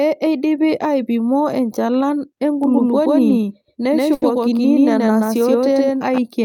eidipi aaipimo enchalan enkulupuoni neshukokini nena siooten aaiken